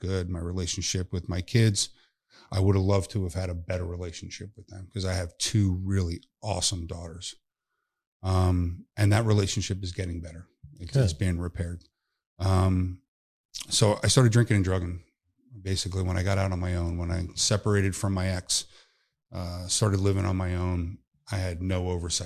good. My relationship with my kids, I would have loved to have had a better relationship with them because I have two really awesome daughters. Um, and that relationship is getting better. It's, it's being repaired. Um, so I started drinking and drugging basically when I got out on my own, when I separated from my ex, uh, started living on my own. I had no oversight